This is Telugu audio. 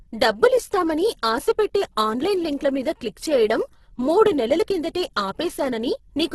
డబ్బులిస్తామని ఆశపెట్టే ఆన్లైన్ లింక్ల మీద క్లిక్ చేయడం మూడు నెలల కిందటే ఆపేసానని నీకు